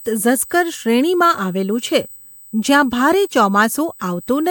ઝસ્કર શ્રેણીમાં આવેલું છે જ્યાં ભારે ચોમાસું આવતું